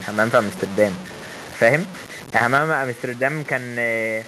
همام في امستردام فاهم همام في امستردام كان